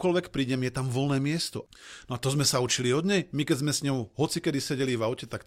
kamkoľvek prídem, je tam voľné miesto. No a to sme sa učili od nej. My keď sme s ňou hoci kedy sedeli v aute, tak